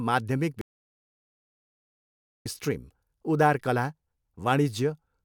माध्यमिक स्ट्रिम, उदार कला, वाणिज्य